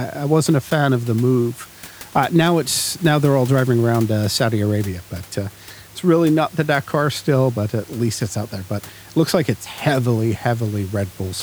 I wasn't a fan of the move. Uh, now it's now they're all driving around uh, Saudi Arabia, but uh, it's really not the Dakar still. But at least it's out there. But it looks like it's heavily, heavily Red Bull